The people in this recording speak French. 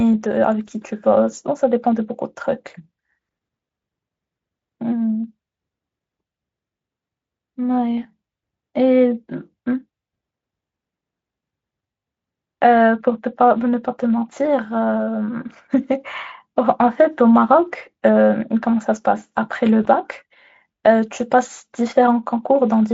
de, avec qui tu bosses. Bon, ça dépend de beaucoup de trucs. Hmm, ouais. Et hmm, euh, pour, te par- pour ne pas te mentir, euh, en en fait, au Maroc, euh, comment ça se passe? Après le bac, euh, tu passes différents concours dans